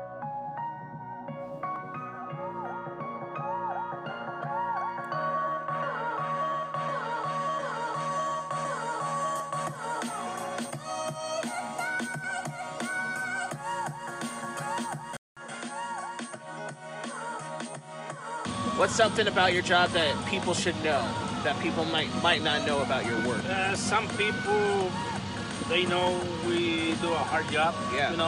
What's something about your job that people should know that people might might not know about your work? Uh, some people they know we do a hard job. Yeah. You know,